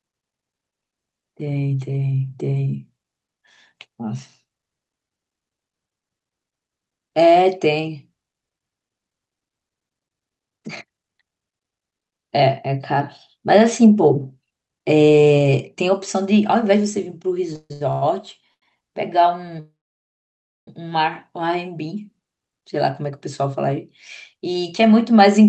Tem, tem, tem. Nossa. É, tem. É, é caro. Mas assim, pô, é, tem a opção de, ao invés de você vir pro resort, pegar um, um ar- um Airbnb sei lá como é que o pessoal fala e que é muito mais em